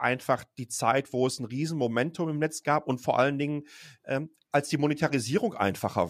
einfach die Zeit, wo es ein Riesenmomentum im Netz gab und vor allen Dingen ähm, als die Monetarisierung einfacher